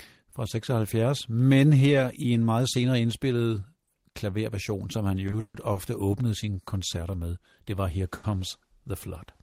fra 76, men her i en meget senere indspillet klaverversion, som han jo ofte åbnede sine koncerter med. Det var Here Comes the Flood.